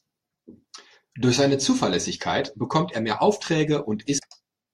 Durch seine Zuverlässigkeit bekommt er mehr Aufträge und ist